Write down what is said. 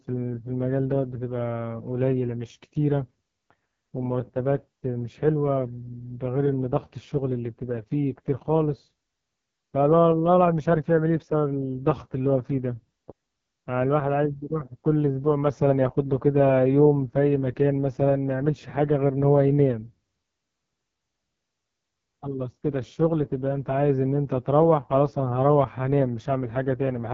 في ال- في المجال ده بتبقى قليلة مش كتيرة ومرتبات مش حلوة بغير ان ضغط الشغل اللي بتبقى فيه كتير خالص فالله الواحد مش عارف يعمل ايه بسبب الضغط اللي هو فيه ده آه، الواحد عايز يروح كل اسبوع مثلا ياخد له كده يوم في اي مكان مثلا ما يعملش حاجه غير ان هو ينام خلص كده الشغل تبقى انت عايز ان انت تروح خلاص انا هروح هنام مش هعمل حاجه تاني